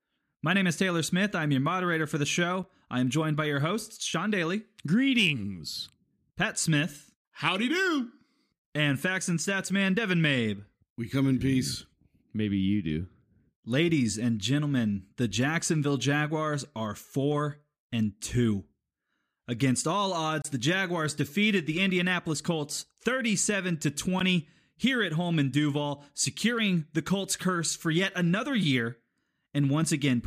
My name is Taylor Smith. I'm your moderator for the show. I am joined by your hosts, Sean Daly. Greetings. Pat Smith. Howdy do. And facts and stats man, Devin Mabe. We come in peace. Maybe you do. Ladies and gentlemen, the Jacksonville Jaguars are four and two. Against all odds, the Jaguars defeated the Indianapolis Colts 37 to 20 here at home in Duval, securing the Colts curse for yet another year and once again